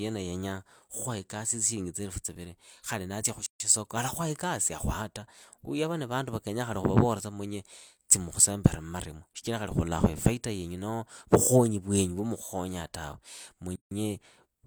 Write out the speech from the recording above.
na yenya khuha ikasi ya tsielefu tsivili, khu khali natsia khushisako alakhuha ikasi, akhuha ta, yava ni vandu va kenya khali khuvavole tsa munye tsi mukhusembere mmaremwa. shichira khali khulakhu ifaita yenyu noho vukhonyi vwenyu vwa mukhukhonyaa tawe. munye